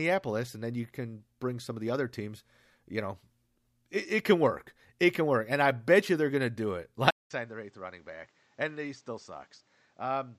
Minneapolis, and then you can bring some of the other teams. You know, it, it can work. It can work, and I bet you they're going to do it. Lions signed their eighth running back, and he still sucks. Um,